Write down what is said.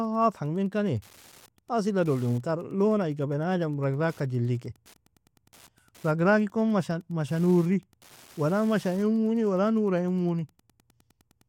wadhang meankaki asila dolimo tar لون aiga بني ادم ragragka jilinke ragraikon mashan masha nourin wala mashaimoni wala nouraimoni.